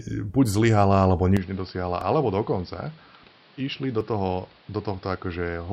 buď zlyhala, alebo nič nedosiahla, alebo dokonca išli do, toho, do tohto akože